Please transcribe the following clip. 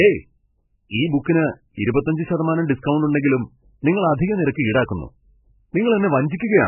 Hey! ഈ ബുക്കിന് ഇരുപത്തഞ്ച് ശതമാനം ഡിസ്ക്കൗണ്ട് ഉണ്ടെങ്കിലും നിങ്ങൾ അധിക നിരക്ക് ഈടാക്കുന്നു. നിങ്ങൾ എന്നെ വഞ്ചിക്കുകയാണോ?